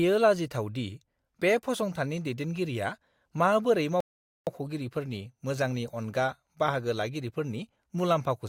बेयो लाजिथाव दि बे फसंथाननि दैदेनगिरिया माबोरै मावख'गिरिफोरनि मोजांनि अनगा बाहागो-लागिरिफोरनि मुलाम्फाखौसो